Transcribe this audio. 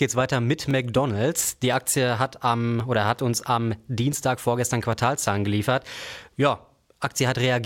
geht's weiter mit McDonald's. Die Aktie hat am oder hat uns am Dienstag vorgestern Quartalzahlen geliefert. Ja, Aktie hat reagiert,